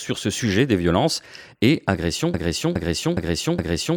sur ce sujet des violences et agressions